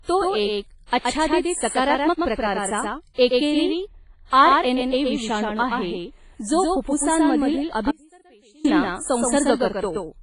तो एक आच्छादित, सकारात्मक प्रकारचा, एकेरी आरएनए विषाणू आहे, जो फुफ्फुसांमधील अभिस्तर पेशींना संसर्ग करतो.